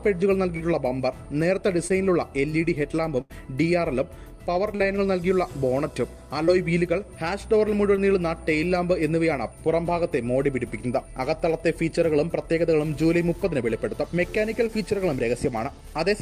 എഡ്ജുകൾ നൽകിയിട്ടുള്ള ബമ്പർ നേർത്ത ഡിസൈനിലുള്ള എൽ ഇ ഡി ഹെഡ്ലാമ്പും ഡി ആർ എല്ലും പവർ ലൈനുകൾ നൽകിയുള്ള ബോണറ്റും അലോയ് വീലുകൾ ഹാഷ് ഡോറിൽ മുഴുവൻ നീളുന്ന ടെയിൽ ലാമ്പ് എന്നിവയാണ് പുറംഭാഗത്തെ മോടി പിടിപ്പിക്കുന്നത് അകത്തളത്തെ ഫീച്ചറുകളും പ്രത്യേകതകളും ജൂലൈ മുപ്പതിന് വെളിപ്പെടുത്തും മെക്കാനിക്കൽ ഫീച്ചറുകളും രഹസ്യമാണ് അതേസമയം